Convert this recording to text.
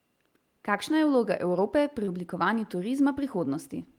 Kakšna je vloga Evrope pri oblikovanju turizma prihodnosti?